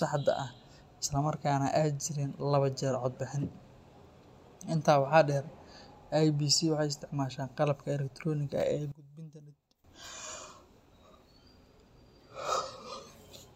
saxda ah isla markaana aanay jirin laba jeer codbixin. Intaa waxaa dheer, IEBC waxay isticmaashaa qalabka elektarooniga ah ee